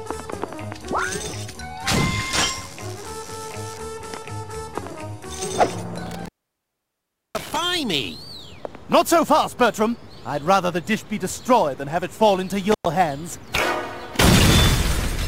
defy me! Not so fast, Bertram. I'd rather the dish be destroyed than have it fall into your hands.